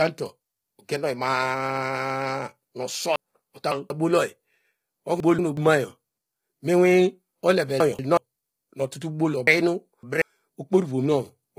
ojanto okienoyi ma- a- a- a nu osol vata boloyi oknu obolmayo mi inwi olevlenoyo nu otutu bol obreyin okporvoni